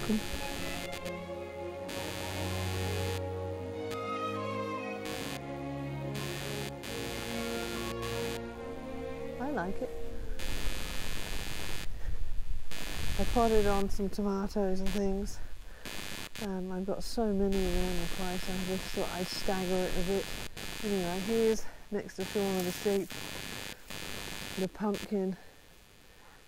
I like it. I potted on some tomatoes and things. Um, I've got so many around the place, I just thought I'd stagger it a bit. Anyway, here's next to Shaun and the sheep, the pumpkin